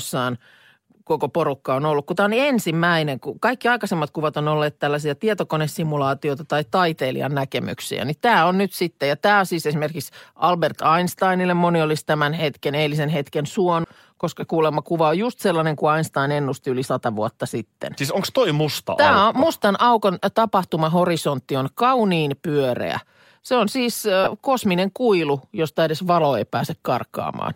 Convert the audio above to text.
innoissaan – koko porukka on ollut, kun tämä on niin ensimmäinen, kun kaikki aikaisemmat kuvat on olleet tällaisia tietokonesimulaatioita tai taiteilijan näkemyksiä, niin tämä on nyt sitten, ja tämä siis esimerkiksi Albert Einsteinille moni olisi tämän hetken, eilisen hetken suonut, koska kuulemma kuva on just sellainen kuin Einstein ennusti yli sata vuotta sitten. Siis onko toi musta Tämä aukko? on mustan aukon tapahtumahorisontti on kauniin pyöreä. Se on siis kosminen kuilu, josta edes valo ei pääse karkaamaan.